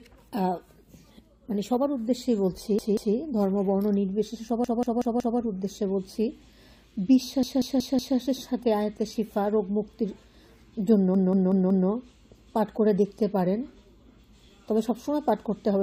মানে সবার উদ্দেশ্যেই বলছি ধর্ম বর্ণ নির্বিশেষে সবার উদ্দেশ্যে বলছি বিশ্বাসের সাথে আয়াতে শিফা রোগ মুক্তির জন্য পাঠ করে দেখতে পারেন তবে সবসময় পাঠ করতে হবে